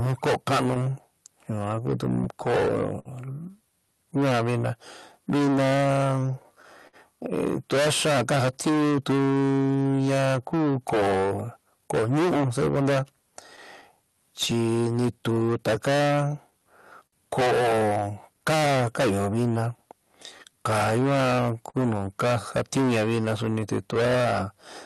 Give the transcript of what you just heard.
in ko'o ka'anu, yuan kutu in ko'o yuan vina, vina tua xaán ka jatiuntuña ku ko'o ñu'u sa'ayo kuenta chi ni tuu taka ko'o kaá kanyo vina, ka ñua ku nu ka jatiunña vina suni te tua